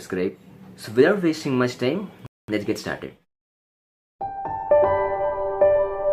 subscribe. So without wasting much time, let's get started.